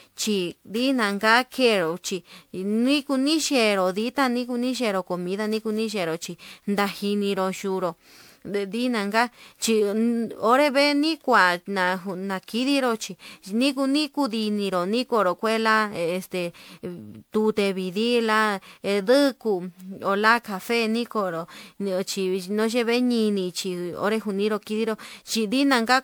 chí ndinanka kenro chí ikunu nichenro ndikuni ni kuu ni xhenro comida nii kuni yenro chi ndajinero xhuro, nde nin nanka chi onre nii kua najuu nakinero chí chidikuni kuninero nikuni, nokoro kuela tute vidii la'a nduku onra cafe nikoro ñio chivii niuye ñenini chi onre njuniru chinró, chininka ka'a